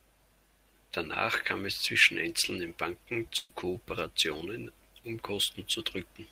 Danach kam es zwischen einzelnen Banken zu Kooperationen um Kosten zu drücken.